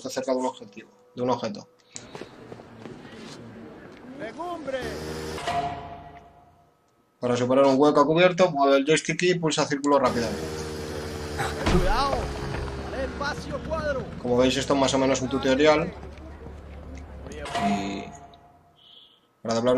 estás cerca de un objetivo, de un objeto. Para superar un hueco a cubierto, mueve el joystick y pulsa círculo rápidamente. Como veis, esto es más o menos un tutorial. Pues, y para doblar